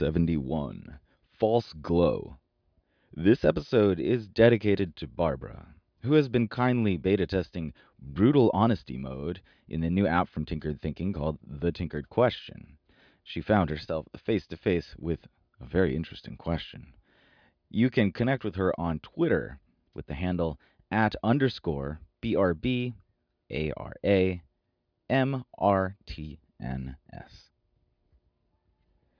871, False Glow. This episode is dedicated to Barbara, who has been kindly beta testing Brutal Honesty Mode in the new app from Tinkered Thinking called The Tinkered Question. She found herself face to face with a very interesting question. You can connect with her on Twitter with the handle at underscore BRB a R A M R T N S.